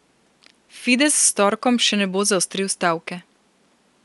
Fides s torkom še ne bo zaostril stavke.